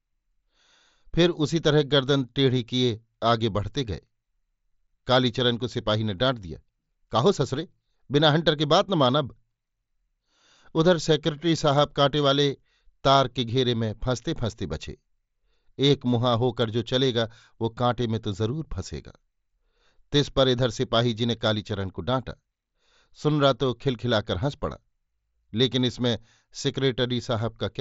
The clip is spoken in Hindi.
फिर उसी तरह गर्दन टेढ़ी किए आगे बढ़ते गए कालीचरण को सिपाही ने डांट दिया काहो ससरे बिना हंटर की बात न मानब उधर सेक्रेटरी साहब कांटे वाले तार के घेरे में फंसते फंसते बचे एक मुहा होकर जो चलेगा वो कांटे में तो जरूर फंसेगा तिस पर इधर सिपाही जी ने कालीचरण को डांटा सुनरा तो खिलखिलाकर हंस पड़ा लेकिन इसमें सेक्रेटरी साहब का क्या